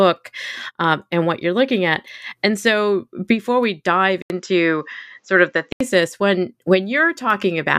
book um, and what you're looking at. And so, before we dive into sort of the thesis when when you're talking